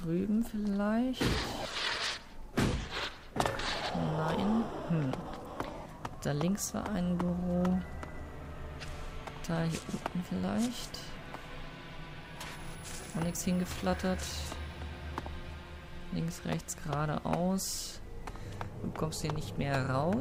drüben vielleicht? Nein. Hm. Da links war ein Büro. Da hier unten vielleicht. Auch nichts hingeflattert. Links, rechts, geradeaus kommst hier nicht mehr